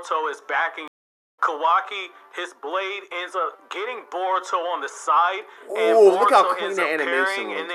is backing Kawaki, his blade ends up getting Boruto on the side, and how clean the animation parrying, and